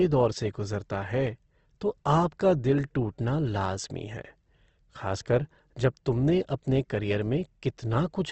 दौर से गुज़रता है, तो आपका दिल टूटना लाज़मी है, खासकर जब तुमने अपने करियर में कितना कुछ